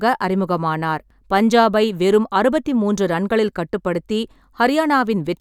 அறிமுகமானார், பஞ்சாபை வெறும் அறுபத்தி மூன்று ரன்களில் கட்டுப்படுத்தி ஹரியானாவின்